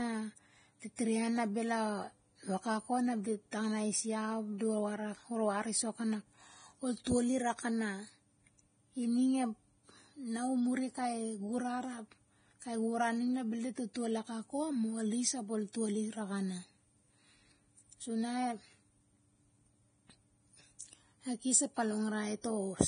na i warai. I re iau, ap ep sa na bel a wakak on, ti tangnai is iau, warwar is ok, kanak to'l i rak ana. Ining, na u mari kai gurar ap na be dit to'l akak om, ap ol is, to'l i rak ana. Sur na a kes ap a longrai to'sa